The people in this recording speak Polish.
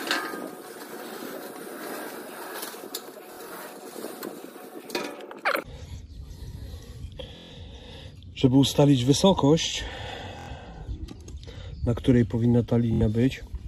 żeby ustalić wysokość, na której powinna ta linia być,